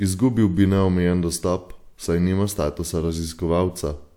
izgubil bi neomejen dostop, saj nima statusa raziskovalca.